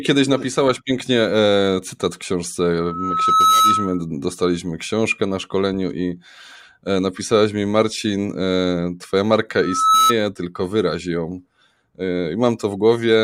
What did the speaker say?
kiedyś napisałaś pięknie e, cytat w książce. Jak się poznaliśmy, dostaliśmy książkę na szkoleniu i e, napisałaś mi Marcin, e, twoja marka istnieje, tylko wyraź ją. E, I mam to w głowie,